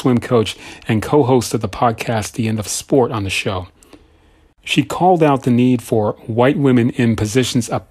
swim coach, and co host of the podcast The End of Sport, on the show. She called out the need for white women in positions of